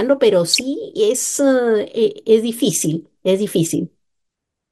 pero sí es, eh, e- es difícil, es difícil.